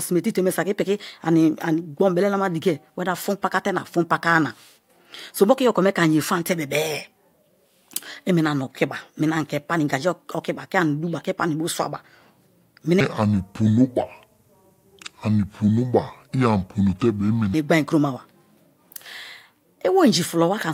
simete. I̠ te̠mi̠e saki i̠ piki gbon bele lama dikie wether fun pakate na fun paka-a na. So moku i okome ke ani yefam-te bebe-e. I̠ meni ani okiba meni ani̠ ke pani ingaji okiba ke ani duba ke pani bo swa ba meni ani pōnōba, ani pōnōba i̠ ani pōnōte be̠be̠-e̠ i̠ meni gbain kuromaba iwo inji fulo wake̠ ani̠